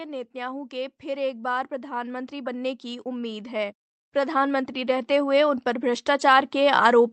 Netanyahu के फिर एक बार प्रधानमंत्री बनने की उम्मीद है प्रधानमंत्री रहते हुए उन पर भ्रष्टाचार के आरोप लगे